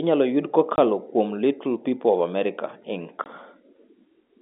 inyalo yud kokalo kuom Little People of America, Inc.